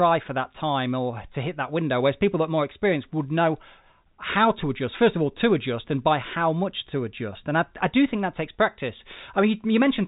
try for that time or to hit that window. Whereas people that are more experienced would know how to adjust. First of all, to adjust, and by how much to adjust. And I, I do think that takes practice. I mean, you, you mentioned